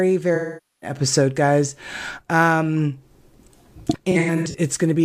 very episode, guys. Um, and it's going to